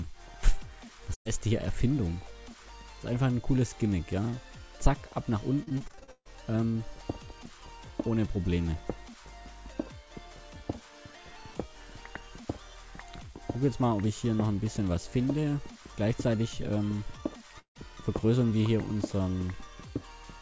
was heißt hier Erfindung? Ist einfach ein cooles Gimmick, ja zack, ab nach unten. Ähm, ohne Probleme. Guck jetzt mal, ob ich hier noch ein bisschen was finde. Gleichzeitig ähm, vergrößern wir hier unseren,